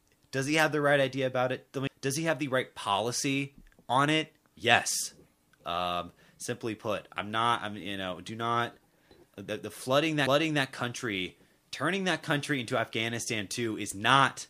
Does he have the right idea about it? Let me Does he have the right policy on it? Yes. Um, simply put, I'm not. I'm you know, do not. The, the flooding that country, turning that country into Afghanistan too, is not.